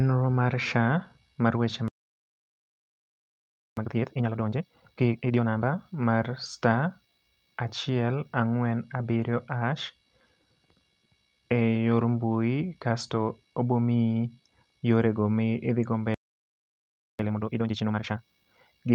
Chenro mar SHA mar weche mag thieth inyalo donje ki idiyo namba mar star achiel, ang'wen, abiriyo harsh, e yor mbui, kasto obomiyi yorego mi idhi go mbele mondo idonje chenro mar SHA.